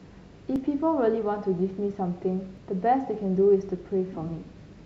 if people really want to give me something the best they can do is pray for me